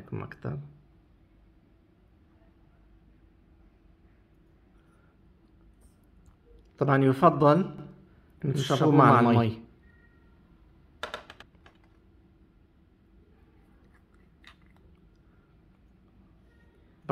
أكثر طبعا يفضل ان تشربوه مع المي